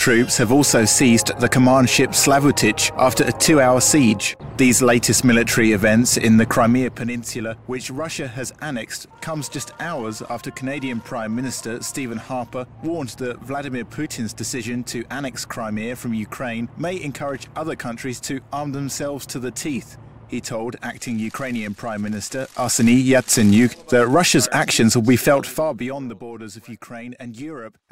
troops have also seized the command ship Slavutich after a two-hour siege these latest military events in the Crimea Peninsula, which Russia has annexed, comes just hours after Canadian Prime Minister Stephen Harper warned that Vladimir Putin's decision to annex Crimea from Ukraine may encourage other countries to arm themselves to the teeth. He told acting Ukrainian Prime Minister Arseniy Yatsenyuk that Russia's actions will be felt far beyond the borders of Ukraine and Europe